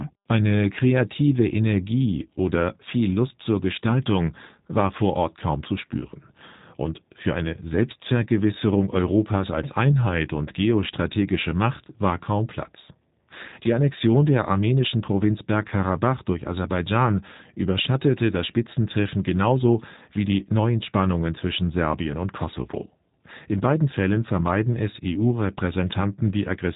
Eine kreative Energie oder viel Lust zur Gestaltung war vor Ort kaum zu spüren. Und für eine Selbstvergewisserung Europas als Einheit und geostrategische Macht war kaum Platz. Die Annexion der armenischen Provinz Bergkarabach durch Aserbaidschan überschattete das Spitzentreffen genauso wie die neuen Spannungen zwischen Serbien und Kosovo. In beiden Fällen vermeiden es EU-Repräsentanten, die